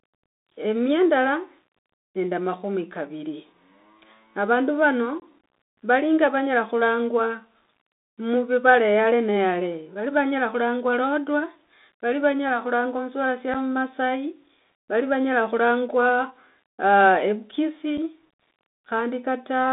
emia ndala nende a makhumi kaviri. Avandu vano valinga vanyela khulangwa muvilala yale ne yale. Vali vanyela khulangwa lodwar, vali vanyela khulangwa musivala sya vamasai, vali vanyela khulangwa aah evukisii khandi kata